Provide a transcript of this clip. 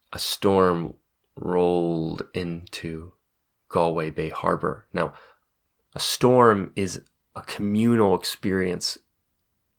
a storm rolled into Galway Bay Harbor. Now, a storm is a communal experience